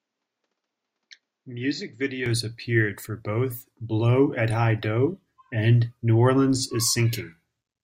Music videos appeared for both "Blow at High Dough" and "New Orleans is Sinking".